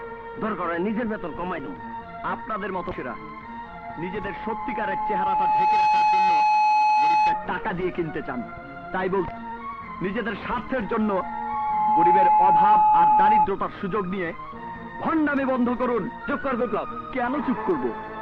দরকার হয় নিজের বেতন কমাই দেব আপনাদের মতো সেরা নিজেদের সত্যিকারের চেহারাটা ঢেকে রাখার জন্য গরিবদের টাকা দিয়ে কিনতে চান তাই বল নিজেদের স্বার্থের জন্য গরিবের অভাব আর দারিদ্রতার সুযোগ নিয়ে ভণ্ডামি বন্ধ করুন চুপ করবে ক্লাব কেন চুপ করব